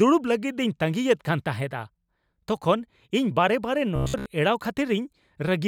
ᱫᱩᱲᱩᱵ ᱞᱟᱹᱜᱤᱫ ᱤᱧ ᱛᱟᱺᱜᱤᱭᱮᱫ ᱠᱟᱱ ᱛᱟᱦᱮᱸᱜᱼᱟ ᱛᱚᱠᱷᱚᱱ ᱤᱧ ᱵᱟᱨᱮ ᱵᱟᱨᱮ ᱱᱚᱡᱚᱨ ᱮᱲᱟᱣ ᱠᱷᱟᱹᱛᱤᱨᱤᱧ ᱨᱟᱹᱜᱤ